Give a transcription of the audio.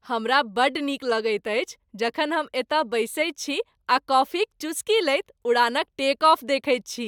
हमरा बड्ड नीक लगैत अछि जखन हम एतय बैसैत छी आ कॉफी क चुस्की लैत उड़ानक टेक ऑफ देखैत छी।